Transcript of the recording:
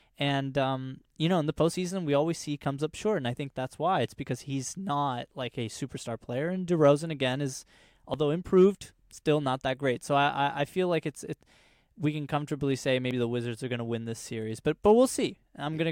And um, you know, in the postseason, we always see he comes up short, and I think that's why it's because he's not like a superstar player. And DeRozan again is, although improved, still not that great. So I, I, I feel like it's it we can comfortably say maybe the Wizards are going to win this series, but but we'll see. I'm going to